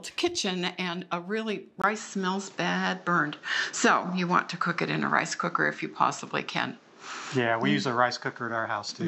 kitchen and a really rice smells bad burned. So you want to cook it in a rice cooker if you possibly can. Yeah, we mm. use a rice cooker at our house too,